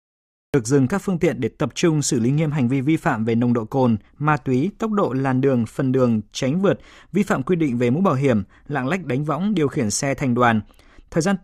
được dừng các phương tiện để tập trung xử lý nghiêm hành vi vi phạm về nồng độ cồn, ma túy, tốc độ làn đường, phần đường, tránh vượt, vi phạm quy định về mũ bảo hiểm, lạng lách đánh võng, điều khiển xe thành đoàn. Thời gian